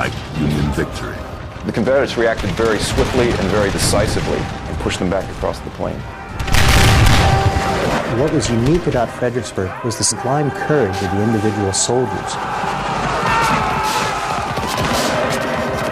like Union victory. The Confederates reacted very swiftly and very decisively and pushed them back across the plain. What was unique about Fredericksburg was the sublime courage of the individual soldiers.